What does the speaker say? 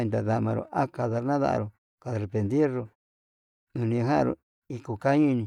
ndaina namaro akana nandaró kalentiero nunijanru iin kuu kañe'e iñi